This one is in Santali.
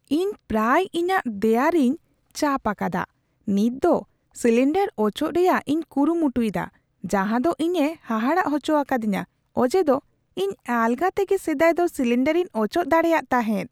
ᱤᱧ ᱯᱨᱟᱭ ᱤᱧᱟᱹᱜ ᱫᱮᱭᱟᱨᱮᱧ ᱪᱟᱯ ᱟᱠᱟᱫᱟ ,ᱱᱤᱛᱫᱚ ᱥᱤᱞᱤᱱᱰᱟᱨ ᱚᱪᱚᱜ ᱨᱮᱭᱟᱜ ᱤᱧ ᱠᱩᱨᱩᱢᱩᱴᱩᱭᱮᱫᱟ ᱡᱟᱦᱟᱸᱫᱚ ᱤᱧᱮ ᱦᱟᱦᱟᱲᱟᱜ ᱦᱚᱪᱚ ᱟᱠᱟᱫᱤᱧᱟᱹ ᱚᱡᱮᱫᱚ ᱤᱧ ᱟᱞᱜᱟᱛᱮᱜᱮ ᱥᱮᱫᱟᱭ ᱫᱚ ᱥᱤᱞᱤᱱᱰᱟᱨᱤᱧ ᱚᱪᱚᱜ ᱫᱟᱲᱮᱭᱟᱜ ᱛᱟᱦᱮᱫ ᱾